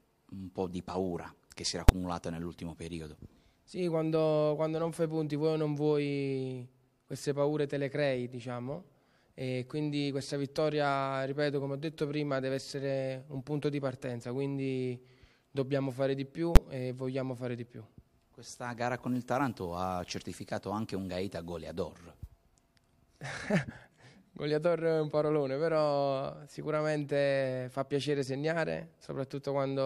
un po' di paura che si era accumulata nell'ultimo periodo. Sì, quando, quando, non fai punti vuoi o non vuoi queste paure te le crei, diciamo, e quindi questa vittoria, ripeto, come ho detto prima, deve essere un punto di partenza, quindi dobbiamo fare di più e vogliamo fare di più. Questa gara con il Taranto ha certificato anche un Gaeta goleador. Goleador è un parolone, però sicuramente fa piacere segnare, soprattutto quando